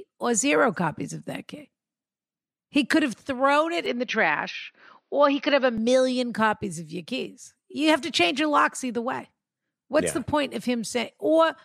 or zero copies of that key he could have thrown it in the trash or he could have a million copies of your keys you have to change your locks either way What's yeah. the point of him saying or